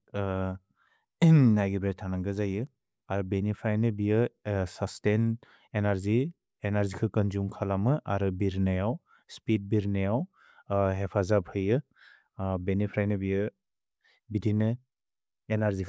नगि बेअ थन्ग जैअ। अरे बेनेफ्रय न बेअ सुस्तैन् एनेर्जि, एनेर्जि ख कन्जुṃ खलम, अरे बिर्नौ, स्पीद् बिर्नौ हेफजप् भेइअ, अरे बेनेफ्रय न बेअ बिदिन एनेर्जि